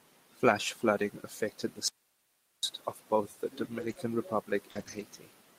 Flash flooding affected the coasts of both the Dominican Republic and Haiti.